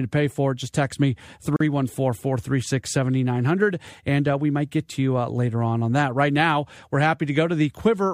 to pay for. Just text me 314 436 7900, and uh, we might get to you uh, later on on that that right now. We're happy to go to the Quiver